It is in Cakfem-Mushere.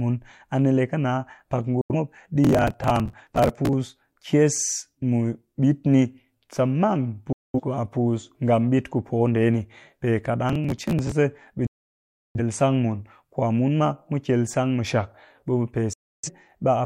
mun ɓe kanna pak ngurum mop ɗi ya tam par puus kyes mu ɓit ni sa mang puus ku a puus ngam ɓit ku poh ndee ni, pe kat dang mu cin sise ɓe kyel sang mun kwa mun ma mu kyel sang mɨ shak ɓe pe a